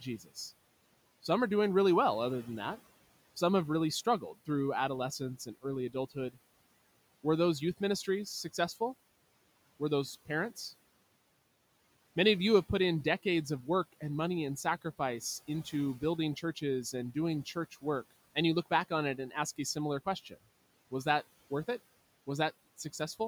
Jesus. Some are doing really well, other than that. Some have really struggled through adolescence and early adulthood. Were those youth ministries successful? Were those parents? Many of you have put in decades of work and money and sacrifice into building churches and doing church work, and you look back on it and ask a similar question Was that worth it? Was that successful?